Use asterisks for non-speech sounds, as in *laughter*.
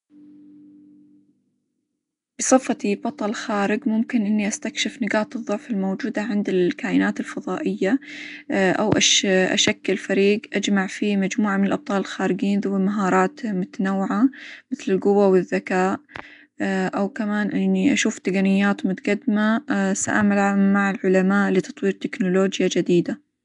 بصفتي بطل خارق ممكن إني استكشف نقاط الظعف الموجودة عند الكائنات الفظائية، *hesitation* أو -أش- أشكل فريق أجمع فيه مجموعة من الأبطال الخارقين ذوي مهارات متنوعة مثل: القوة، والذكاء، *hesitation* أو كمان يعنى أشوف تقنيات متقدمة، *hesitation* سأعمل مع العلماء لتطوير تكنولوجيا جديدة.